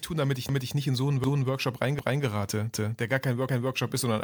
tun, damit ich nicht in so einen Workshop reingerate, der gar kein Workshop ist, sondern